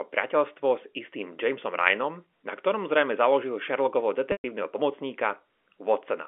priateľstvo s istým Jamesom Ryanom, na ktorom zrejme založil Sherlockovo detektívneho pomocníka Watsona.